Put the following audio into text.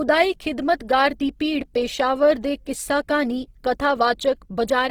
खुदाई खिदमतगार दी भीड़ पेशावर दे किस्सा क्हानी, कथावाचक, बजारै